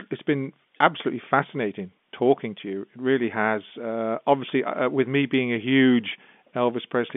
it's been absolutely fascinating talking to you. It really has. Uh, obviously, uh, with me being a huge Elvis Presley